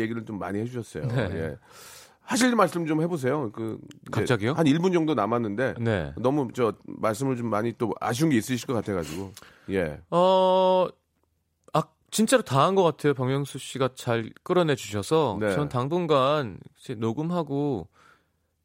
얘기를 좀 많이 해주셨어요. 네. 예. 하실 말씀 좀 해보세요. 그 갑자기요? 한 1분 정도 남았는데 네. 너무 저 말씀을 좀 많이 또 아쉬운 게 있으실 것 같아가지고 예. 어, 아 진짜로 다 한 것 같아요. 박명수 씨가 잘 끌어내 주셔서 네. 전 당분간 이제 녹음하고